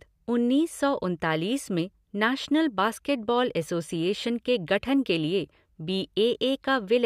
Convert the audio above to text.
उन्नीस सौ उनतालीस में, नेशनल बास्केटबॉल एसोसिएशन के गठन के लिए बी ए ए का विलय